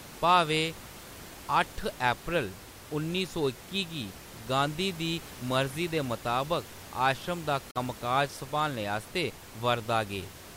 भावे अट्ठ अप्रैल उन्नी सौ इक्की गी गांधी दी मर्जी दे मताबक आश्रम दा कम्म-काज संभालने आस्तै वर्धा गे।